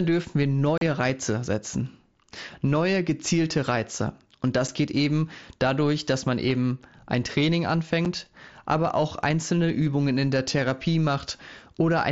dürfen wir neue Reize setzen. Neue gezielte Reize. Und das geht eben dadurch, dass man eben ein Training anfängt, aber auch einzelne Übungen in der Therapie macht oder